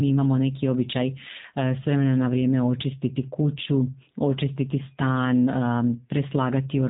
mi imamo neki običaj e, s vremena na vrijeme očistiti kuću, očistiti stan, e, preslagati